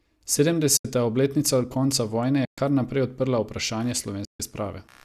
Sedemdeseta obletnica konca vojne kar naprej odprla vprašanje slovenske sprave.